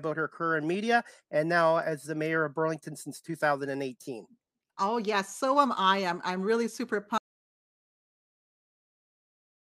about her career in media and now as the mayor of Burlington since 2018. Oh yes, so am I. I'm I'm really super pumped